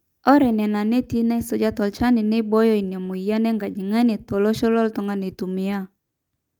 ore nena neeti naaisuja tolchani neibooyo ina mweyian enkajang'ani tolosho o toltung'ani oitumia